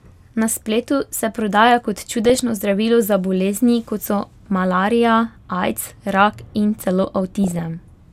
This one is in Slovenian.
Na spletu se prodaja kot čudežno zdravilo za bolezni, kot so malarija, aids, rak in celo avtizem.